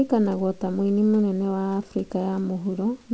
Ũkaaririkanagwo ta mũini mũnene wa Abirika ya mũhuro